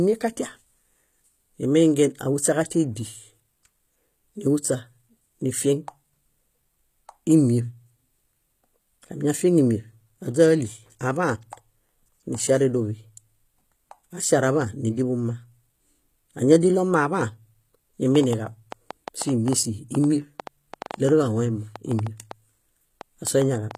Ímie katia, íi meingen áhuśa ġatia édi níhuśa nifieŋ ímieṗ. Amiñafieŋimieṗ áźaali aḃaan níŝarédoḃi. Aŝaraḃaan, nídiḃu mma. Áñadilo mma aḃaan, nímbie niġab símiesihi, ímieṗ; leruġahoyemma, ímieṗ. Áso niñaġab